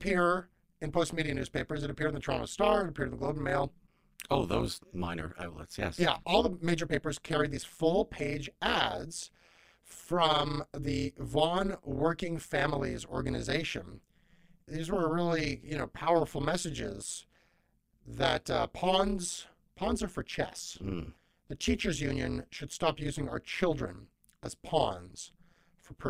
appear in Postmedia newspapers. It appeared in the Toronto Star. It appeared in the Globe and Mail. Oh, those minor outlets, yes. Yeah, all the major papers carried these full page ads from the Vaughan Working Families Organization. These were really, you know, powerful messages that uh, pawns pawns are for chess. Mm. The teachers union should stop using our children as pawns for